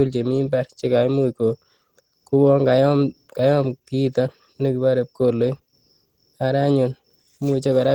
tukul chemi mbar chekaimuch ko kouon kayom kiiton nikibore pkoloit, araa anyun imuche kora